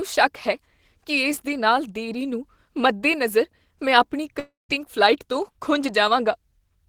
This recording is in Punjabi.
ਸ਼ੱਕ ਹੈ ਕੀ ਇਸ ਦੇ ਨਾਲ ਦੇਰੀ ਨੂੰ ਮੱਦੇਨਜ਼ਰ ਮੈਂ ਆਪਣੀ ਕਨੈਕਟਿੰਗ ਫ਼ਲਾਈਟ ਤੋਂ ਖੁੰਝ ਜਾਵਾਂਗਾ।